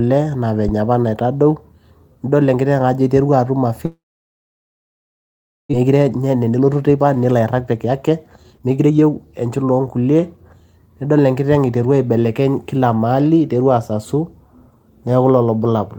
kule enaa venye apa enitadou nidol enkiteng ajo iterua atum mafikra meekire nye enelotu teipa nelo airrag peke yake mekire eyieu enchula oongulie nidol enkiteng kila maali iterua asasu neeku lolo irbulabul.